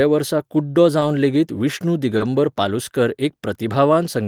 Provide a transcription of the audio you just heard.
वर्सा कुड्डो जावन लेगीत विष्णु दिगंबर पालुस्कर एक प्रतिभावान